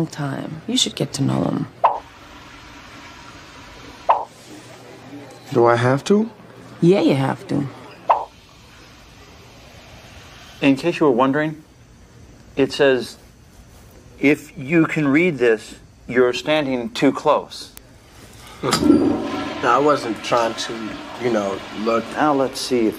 time. You should get to know him. Do I have to? Yeah, you have to. In case you were wondering, it says if you can read this, you're standing too close. Now, I wasn't trying to, you know, look. Now, let's see if